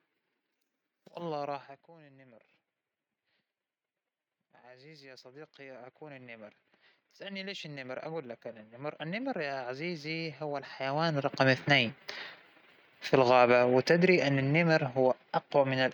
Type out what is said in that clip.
أكيد بنسبة مية فى المية راح اختارك أكون ثعلب ،لأني منبهرة بالثعالب، تخيل يكون عندك إستطاعة تكون مكار وذكي وفي نفس الوقت مانك خبيث، لأن الفرق بين المكر والخبث